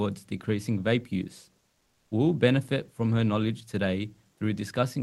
towards decreasing vape use. We'll benefit from her knowledge today through discussing